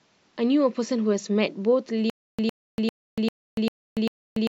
I knew a person who has met both Lim